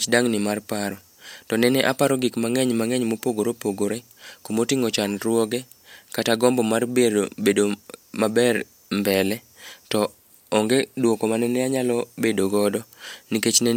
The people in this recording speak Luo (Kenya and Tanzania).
dang'ni mar paro. To nene aparo gik mang'eny mang'eny mopogore opogore kumoting'o chandruoge, kata gombo mar bedo maber mbele to onge dwoko manene anyalo bedo godo nikech an nene